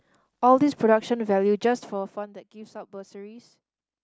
all this production value just for a fund that gives out bursaries